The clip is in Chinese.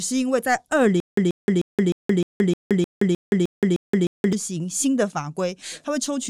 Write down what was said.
是因为在二零行新的法规。它会抽取